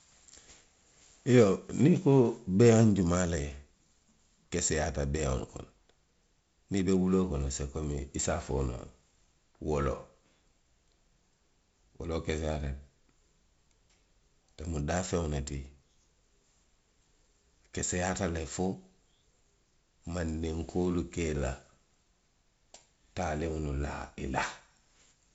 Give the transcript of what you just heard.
Iyoo, i ko beeyaŋ jumaa le keseyaata beeyaŋolu kono? Niŋ i be wuloo kono, i se a fo noo woloo. Woloo be ňaamiŋ, a mu daafeŋ ne ti, keseyaata le fo mandinkoolu ka i la taaliŋolu laa i la.